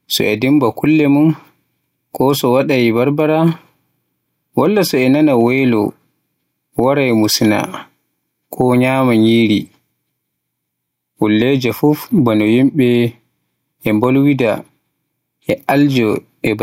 so e dimba kulle mun, ko so waɗaay barbara, walla so e naana welo waraay musina ko ñyama nyiri. Elleje fuf bano yimbe e mbolwida e aljo e